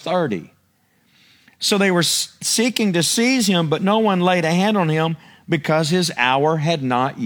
30. So they were seeking to seize him, but no one laid a hand on him because his hour had not